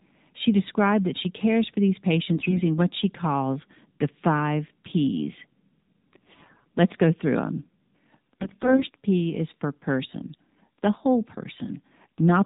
She described that she cares for these patients using what she calls the five P's. Let's go through them. The first P is for person, the whole person, not